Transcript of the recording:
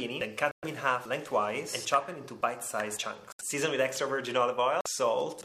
then cut in half lengthwise and chop them into bite-sized chunks. Season with extra virgin olive oil, salt,